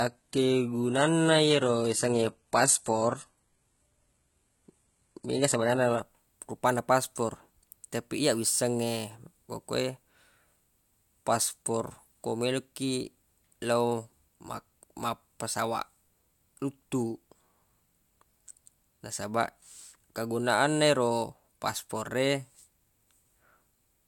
akkegunanna yero yasengnge paspor mega sebenar na rupanna paspor tapi iyyaq wissengnge kukue paspor ko meloqkki lao mappasawaq luttu nasabaq kegunaanna ero pasporre